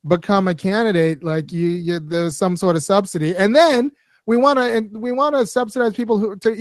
become a candidate, like you, you there's some sort of subsidy. And then we want to and we want to subsidize people who to